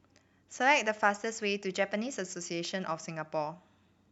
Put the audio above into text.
select the fastest way to Japanese Association of Singapore